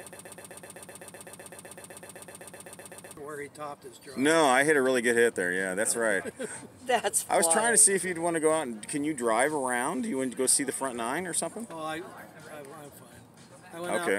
where he topped his drive. No, I hit a really good hit there. Yeah, that's right. that's. I was trying to see if you'd want to go out and can you drive around? You want to go see the front nine or something? Oh, I, I am fine. I went okay.